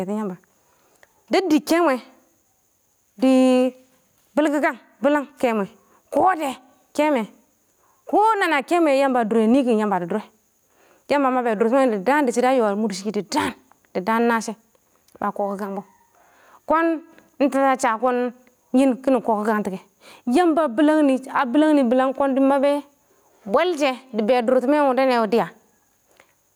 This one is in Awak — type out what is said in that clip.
kɛtɔn yamba dɛbdɪ kɛnwɛ dɪ bɪkɪkang bɪlang kɛmwɛ, kɔ dɛ kɛmwɛ, kɔ nana kɛmwɛ ɪng nɪ kɔ ɪng yamba dɪ dʊrrɛ, yamba a mabɛ dʊrtɪmɛ wʊnɪ dɪ daan shɪdɔ a mʊrshɪ kɪ dɪ daan dɪ daan ɪng na shɛ ba kɔkɪkang bɔ, kɔn ɪng tɛshɔ a sha kɔn kɪnɪ kɔkɪkangtɔ wɛ, yamba a bɪlank nɪ bɪlang kɔn dɪ mabɛ bwɛlshɛ dɪ bɛ dʊrtɪmɛ wʊndɛ nɛ wɔ dɪya,